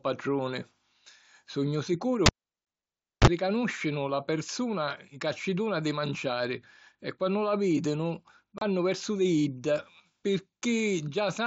patruni. Sugnu sicuru, ricanùscinu la persuna ca ci duna di manciari e quannu la vìdinu vannu versu di idda pirchì già